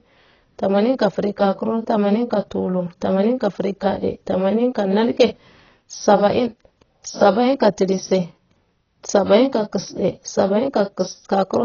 tamaninka girgakuro tamaninka tulur tamaninka grigade tamaninka nalge sabain sabain kalise sabainka kakisde sabainka kaga